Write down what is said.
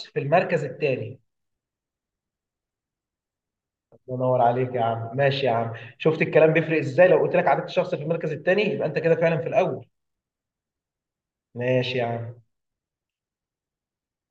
في المركز الثاني الله ينور عليك يا عم ماشي يا عم شفت الكلام بيفرق ازاي لو قلت لك عديت الشخص في المركز الثاني يبقى انت كده فعلا في الاول ماشي يا عم